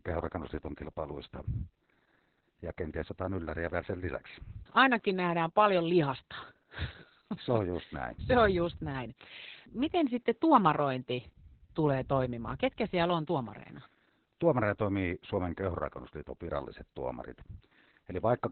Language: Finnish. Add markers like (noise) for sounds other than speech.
kehorakennusliiton kilpailuista. Ja kenties jotain ylläriä vielä sen lisäksi. Ainakin nähdään paljon lihasta. Se on just näin. (laughs) Se on just näin. Miten sitten tuomarointi tulee toimimaan? Ketkä siellä on tuomareina? Tuomareina toimii Suomen kehorakennusliiton viralliset tuomarit. Eli vaikka